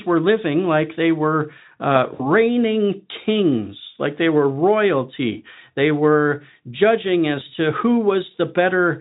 were living like they were uh, reigning kings, like they were royalty. They were judging as to who was the better